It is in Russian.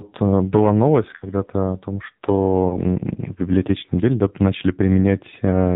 э, была новость когда-то о том, что в библиотечном деле да, начали применять э,